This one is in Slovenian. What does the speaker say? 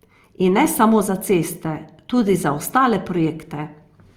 In ne samo za ceste, tudi za ostale projekte.